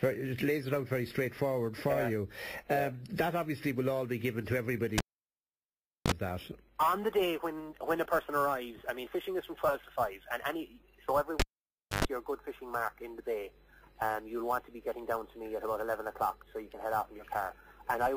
very, it lays it out very straightforward for yeah. you. Um, that obviously will all be given to everybody of that on the day when when a person arrives, I mean, fishing is from twelve to five, and any so everyone, your good fishing mark in the day, um, you'll want to be getting down to me at about eleven o'clock, so you can head off in your car. And I